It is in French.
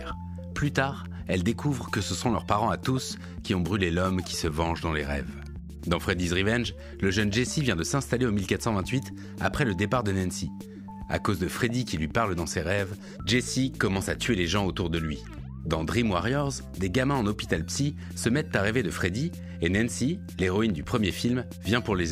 Plus tard, elle découvre que ce sont leurs parents à tous qui ont brûlé l'homme qui se venge dans les rêves. Dans Freddy's Revenge, le jeune Jesse vient de s'installer au 1428 après le départ de Nancy. À cause de Freddy qui lui parle dans ses rêves, Jesse commence à tuer les gens autour de lui. Dans Dream Warriors, des gamins en hôpital psy se mettent à rêver de Freddy et Nancy, l'héroïne du premier film, vient pour les